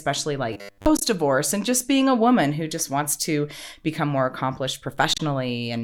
especially like post divorce and just being a woman who just wants to become more accomplished professionally and